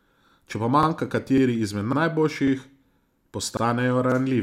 Če pa manjka kateri izmed najboljših, postanejo ranljivi.